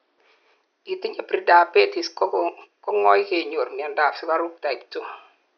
itinyei prediabetes kongoi kenyor miandap sugaruk type 2